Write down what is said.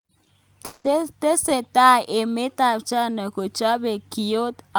Tesetai emet ab China kochobei kiotok